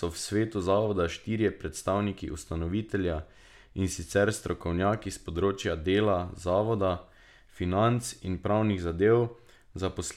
so v svetu zavoda štirje predstavniki ustanovitelja, in sicer strokovnjaki s področja dela zavoda, financ in pravnih zadev, zaposlene